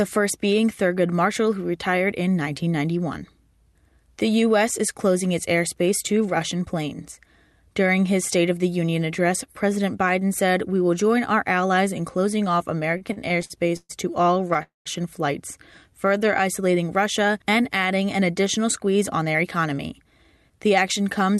the first being Thurgood Marshall, who retired in 1991. The U.S. is closing its airspace to Russian planes. During his State of the Union address, President Biden said, We will join our allies in closing off American airspace to all Russian flights, further isolating Russia and adding an additional squeeze on their economy. The action comes